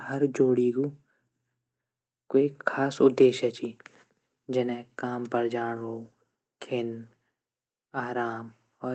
हर जोडी क खास उद्देश्य च जनई काम पर जाण खिन आराम